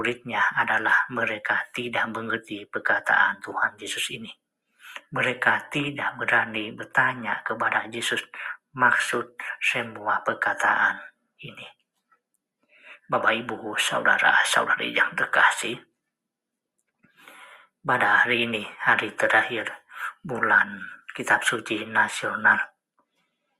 muridnya adalah mereka tidak mengerti perkataan Tuhan Yesus ini. Mereka tidak berani bertanya kepada Yesus maksud semua perkataan ini. Bapak, Ibu, saudara-saudari yang terkasih, pada hari ini, hari terakhir bulan Kitab Suci Nasional,